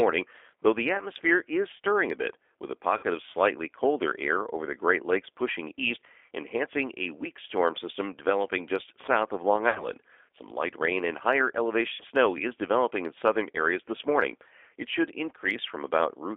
morning, though the atmosphere is stirring a bit, with a pocket of slightly colder air over the Great Lakes pushing east, enhancing a weak storm system developing just south of Long Island. Some light rain and higher elevation snow is developing in southern areas this morning, it should increase from about Route